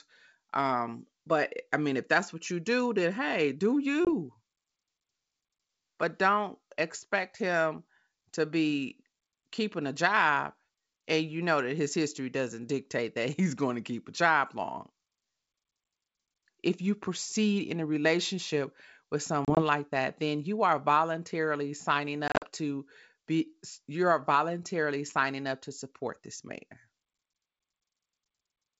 Um, but I mean, if that's what you do, then hey, do you? but don't expect him to be keeping a job and you know that his history doesn't dictate that he's going to keep a job long. If you proceed in a relationship with someone like that, then you are voluntarily signing up to be you are voluntarily signing up to support this man.